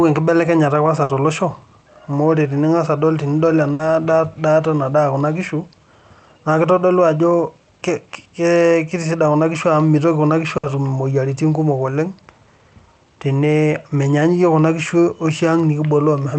enkibelekenyata kwansa tolosho amu ore tening'as adol endaata naadaa kuna kishu naa kitodolu ajo mitoki kuna kishu atum imoyiaritin oshi nikiboloo meshomito